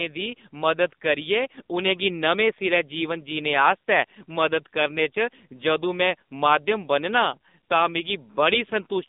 दी मदद करियै उʼनें गी नमें सिरेआ जीवन जीने आस्तै मदद करने च जदूं में माध्यम बननां तां मिगी बड़ी संतुश्टी